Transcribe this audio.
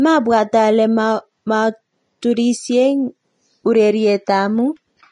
mabwaat ale muaturisieeng urerietab amut